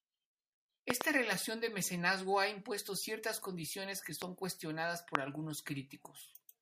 Esta relación de mecenazgo ha impuesto ciertas condiciones que son cuestionadas por algunos críticos.